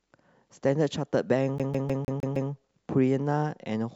Standard Chartered Bank Purina and